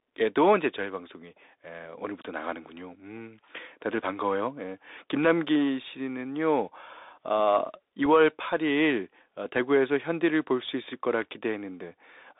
에도 이제 저희 방송이 에, 오늘부터 나가는군요. 음, 다들 반가워요. 예. 김남기 씨는요, 아, 2월 8일 어, 대구에서 현디를 볼 수 있을 거라 기대했는데,